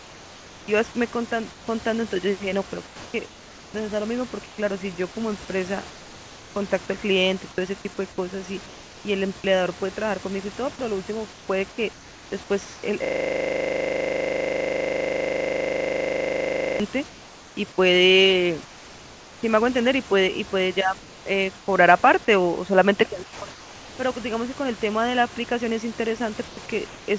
ibas me contan- contando, entonces yo dije, no, pero pues que, no es lo mismo porque claro, si yo como empresa contacto al cliente, todo ese tipo de cosas y, y el empleador puede trabajar conmigo y todo, pero lo último puede que después, en, en cliente y puede, si me hago entender, y puede, y puede ya eh, cobrar aparte o, o solamente quedarse con... Pero digamos que con el tema de la aplicación es interesante porque eso